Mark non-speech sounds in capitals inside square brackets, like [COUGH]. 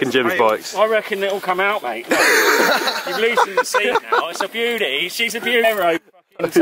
Jim's bikes? I reckon it'll come out, mate. [LAUGHS] You've loosened the seat now. It's a beauty. She's a beauty. Aero fucking [LAUGHS]